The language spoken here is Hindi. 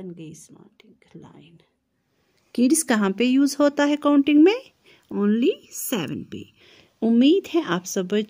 बन गई स्लांटिंग लाइन किड्स कहाँ पे यूज़ होता है काउंटिंग में ओनली सेवन पे उम्मीद है आप सब